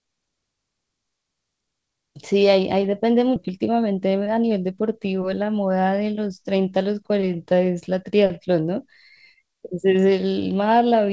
Sí, ahí, ahí depende mucho porque últimamente a nivel deportivo la moda de los 30 a los 40 es la triatlón, ¿no? Entonces el mar, la